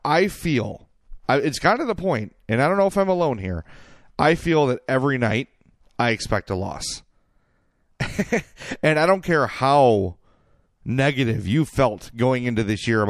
I feel I, it's kind of the point, and I don't know if I'm alone here. I feel that every night I expect a loss, and I don't care how negative you felt going into this year